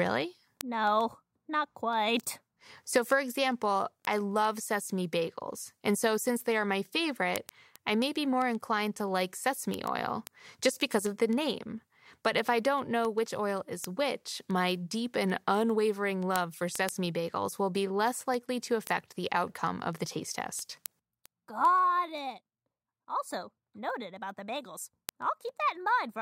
really? No, not quite. So, for example, I love sesame bagels. And so, since they are my favorite, I may be more inclined to like sesame oil just because of the name. But if I don't know which oil is which, my deep and unwavering love for sesame bagels will be less likely to affect the outcome of the taste test. Got it. Also, noted about the bagels. I'll keep that in mind for